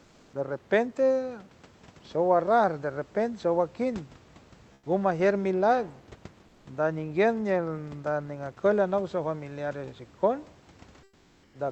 derrepente sharraj derrepente shoaquint gumajier mi lat diañinguy ñiel da ñi la koy shoaj familiar xikoon da